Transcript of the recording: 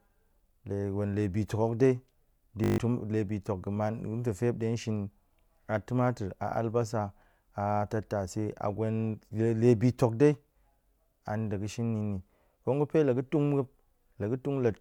le gwen le bi tok hok dai dip tom le bi tok ga̱ man nɗe fe muop ɗe shin ni, a tomatos a albasa, a tattase a gwen le- le bi tok dai ani ta̱ ga̱ shini ni, kong ga̱pe la ga̱ tun muop, la ga̱ tun la-la